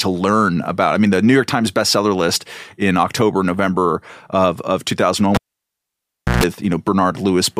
to learn about. I mean, the New York Times bestseller list in October, November of, of 2001 with you know Bernard Lewis